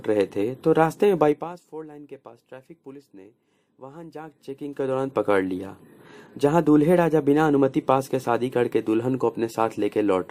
रहे थे तो रास्ते में बाईपास फोर लाइन के पास ट्रैफिक पुलिस ने वाहन जांच चेकिंग के दौरान पकड़ लिया जहां दूल्हे राजा बिना अनुमति पास के शादी करके दुल्हन को अपने साथ लेकर लौट